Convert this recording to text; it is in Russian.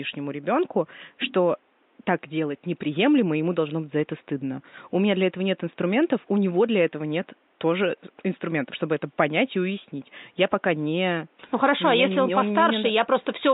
нынешнему ребенку, что так делать неприемлемо, ему должно быть за это стыдно. У меня для этого нет инструментов, у него для этого нет тоже инструментов, чтобы это понять и уяснить. Я пока не... Ну хорошо, а если он, он постарше, не... я просто все